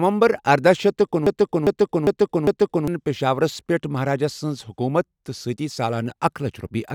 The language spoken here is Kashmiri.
نومبر ارداہ شیتھ تہٕ کُنۄہ پیشاورس پیٹھ مہاراج سٕنز حكوُمت تہٕ سۭتی سالانہٕ اكھ لچھ روپیہ